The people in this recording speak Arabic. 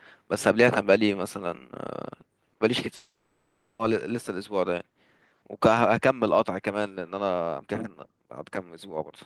بس قبلها كان بقالي مثلا آه، بقاليش كتير ل- لسه الاسبوع ده يعني وهكمل قطع كمان لان انا امتحن بعد كام اسبوع برضه